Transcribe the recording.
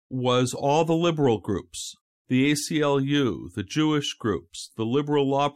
was all the liberal groups the ACLU, the Jewish groups, the liberal law